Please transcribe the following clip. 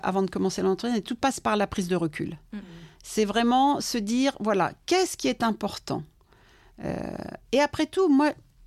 avant de commencer l'entraînement. tout passe par la prise de recul. Mm. C'est vraiment se dire voilà, qu'est-ce qui est important. Euh, et après tout, moi,